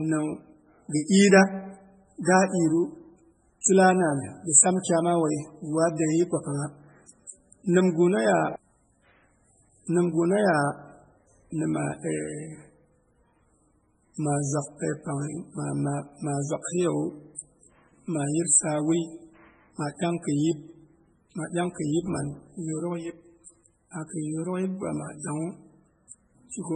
akinnawu, gɨ iida, ga idu tula nam gɨ sam kyama wuei gɨ waade yɨiɓwa pangha. Nimgunaya, nima zwak peipangye maa zwak hiyewu, maa yirsa wui maa dyaang kin yib man. Yorok yip akin yorok yipgwa dyaangwu kigu